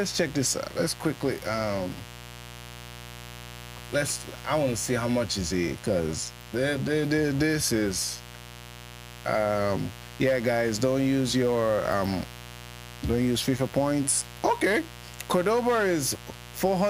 check this out. Let's quickly um let's I want to see how much is it because this is um yeah guys don't use your um don't use FIFA points. Okay. Cordoba is